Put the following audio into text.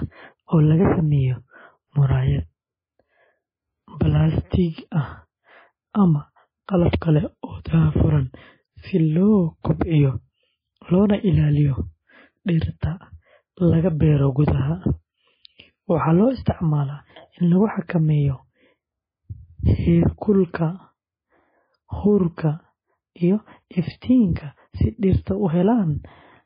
oo laga sameeyo muraayad, balaastiig ama qalab kale oo daahfuran si loo kobciyo loona ilaaliyo dhirta laga beero gudaha. Waxaa loo isticmaalaa in lagu xakameeyo heerkulka, huurka, iyo iftiinka si dhirta u helaan